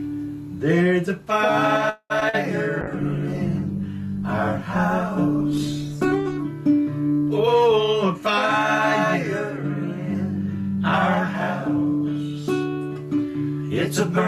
It's a fire in our house. Oh, a fire in our house. It's a